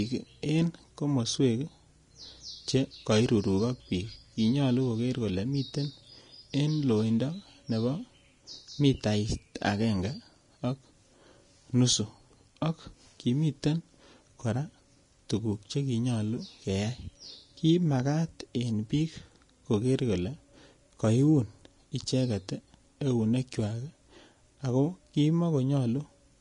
en komoswek che kairurukok piiik konyolu koker kole miten en loindo nepo mitait akenge ak nusu ak kimiten kora tukuuk chekinyolu keyai kimakat eng piik koker kole kaiun icheket eunek kwach ako kimakonyolu